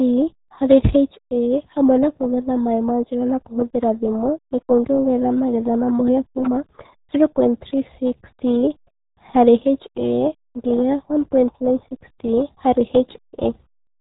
2t/ha hamwe na kũgetha maaĩ na njĩra ya kũhũthĩra thimo nĩ kũngĩongerera magetha ma mũhĩa kuuma 0.36t/ha nginya 1.96t/ha.